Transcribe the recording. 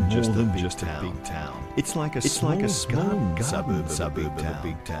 more than just a big town. It's like a small garden suburb of a big